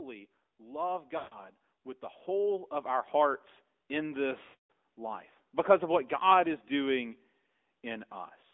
love God with the whole of our hearts in this life because of what God is doing in us.